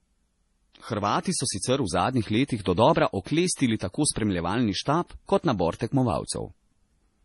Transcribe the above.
Hrvati so sicer v zadnjih letih dodobra oklestili tako spremljevalni štab kot nabor tekmovalcev.